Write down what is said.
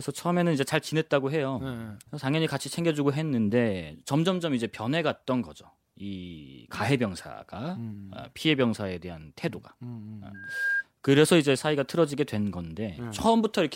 처음에는 이제 잘 지냈다고 해요 네. 당연히 같이 챙겨주고 했는데 점점점 이제 변해갔던 거죠 이 가해병사가 음. 어, 피해병사에 대한 태도가 음, 음, 음. 아, 그래서 이제 사이가 틀어지게 된 건데 네. 처음부터 이렇게